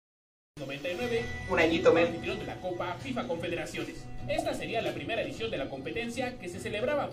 1999, un añito más, de la Copa FIFA Confederaciones. Esta sería la primera edición de la competencia que se celebraba